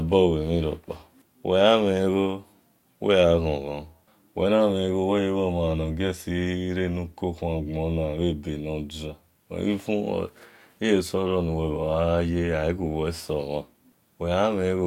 uwi gha ghon-gho, uwi na whe igho bhan ghan na ye na nia uwi dia bhe ebe nor dry even ihie so ro nawe bhe aaye nighu-uweso mhan ihie sora